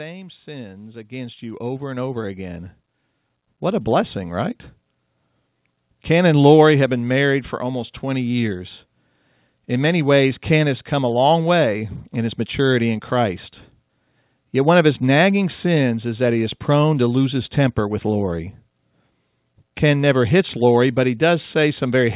same sins against you over and over again. What a blessing, right? Ken and Lori have been married for almost 20 years. In many ways, Ken has come a long way in his maturity in Christ. Yet one of his nagging sins is that he is prone to lose his temper with Lori. Ken never hits Lori, but he does say some very